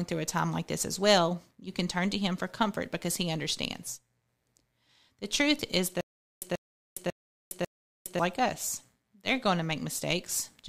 through a time like this as well, you can turn to him for comfort because he understands. The truth is, the like us. They're going to make mistakes,